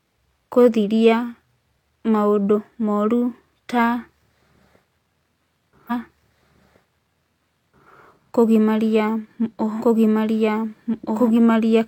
kũthiria maũndũ moru ta kũgimaria oho kũgimaria